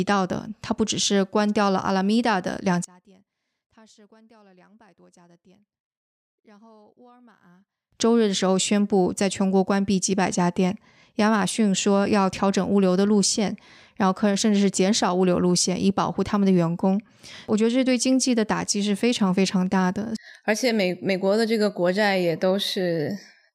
到的，它不只是关掉了阿拉米达的两家店，它是关掉了两百多家的店。然后沃尔玛周日的时候宣布在全国关闭几百家店，亚马逊说要调整物流的路线，然后客人甚至是减少物流路线以保护他们的员工。我觉得这对经济的打击是非常非常大的。而且美美国的这个国债也都是